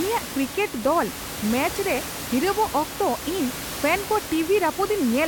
ᱩᱱᱤᱭᱟᱜ ᱠᱨᱤᱠᱮᱴ ᱫᱚᱞ ᱢᱮᱪ ᱨᱮ ᱦᱤᱨᱟᱹᱣᱚᱜ ᱚᱠᱛᱚ ᱤᱧ ᱯᱷᱮᱱ ᱠᱚ ᱴᱤᱵᱷᱤ ᱨᱟᱹᱯᱩᱫᱤᱧ ᱧᱮᱞ